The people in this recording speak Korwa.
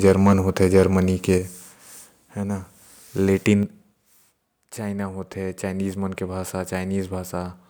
आऊ भोजपुरी आऊ